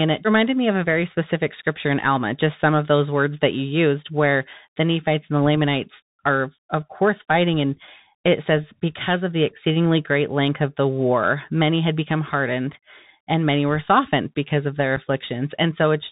And it reminded me of a very specific scripture in Alma, just some of those words that you used, where the Nephites and the Lamanites are, of course, fighting. And it says, because of the exceedingly great length of the war, many had become hardened and many were softened because of their afflictions. And so it's